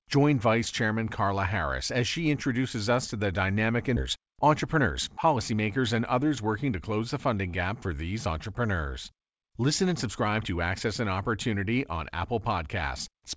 Join Vice Chairman Carla Harris as she introduces us to the dynamic investors entrepreneurs, policymakers, and others working to close the funding gap for these entrepreneurs. Listen and subscribe to Access an Opportunity on Apple Podcasts,